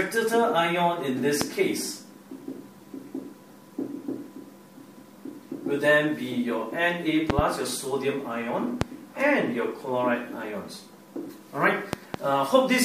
spectator ion in this case will then be your Na plus, your sodium ion, and your chloride ions. Alright, uh, hope this